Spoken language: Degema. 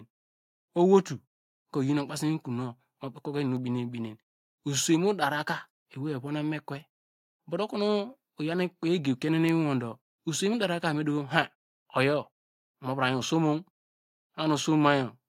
oyaw, owuto ka mu kwe ku wor inunu ubinen obinen uswiyi mu dara ke ewei eron wor vome kwe but okonu oyan egi okwenen iwim du, usuwe mu dara ka me dokom heni oyor omoviram yor osom oo ma nu osom ma yor, oyo